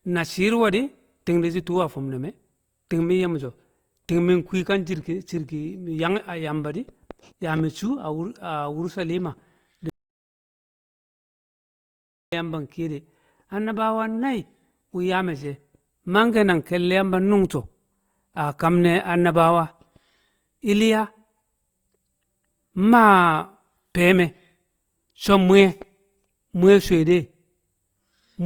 na shi̱i̱r nwẹ di̱, ti̱ng di shi̱ tu̱ a fi̱m ne̱ me̱ ting mi̱n ye̱ mi̱so̱ ti̱ng mi̱n kwi̱ kan jirgi yang a yamba di̱ ya mi̱ cu̱ a wulshelima di̱mi̱ yamba ki̱ye̱ de̱ Annabawa nai wu̱n ya me̱cce̱ manke̱ nang ke̱lle̱ yamba nu̱ng sho̱ a kamne̱ Annabawa iliya ma fe̱me̱ sho̱ wmi̱ye̱, wmi̱ye̱ shu̱we̱ de̱